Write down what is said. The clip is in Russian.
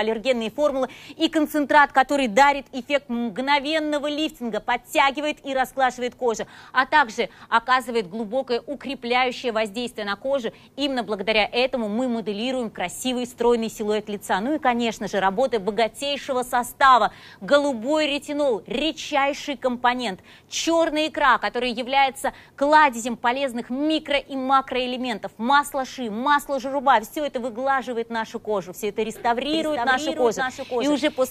гипоаллергенные формулы и концентрат, который дарит эффект мгновенного лифтинга, подтягивает и расклашивает кожу, а также оказывает глубокое укрепляющее воздействие на кожу. Именно благодаря этому мы моделируем красивый стройный силуэт лица. Ну и, конечно же, работа богатейшего состава, голубой ретинол, редчайший компонент – черная икра, которая является кладезем полезных микро- и макроэлементов. Масло ши, масло жируба – все это выглаживает нашу кожу, все это реставрирует нашу кожу. И уже после